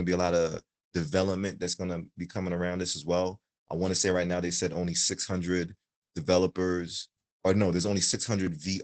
be a lot of development that's gonna be coming around this as well. I want to say right now they said only 600 developers, or no, there's only 600 VR